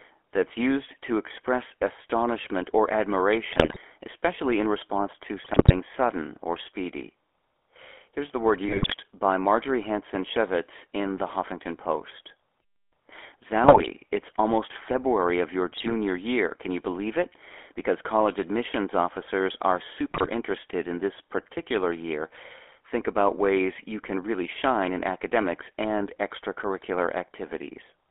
that's used to express astonishment or admiration, especially in response to something sudden or speedy. Here's the word used by Marjorie Hansen Shaevitz in the Huffington Post. Zowie, it's almost February of your junior year. Can you believe it? Because college admissions officers are super interested in this particular year. Think about ways you can really shine in academics and extracurricular activities.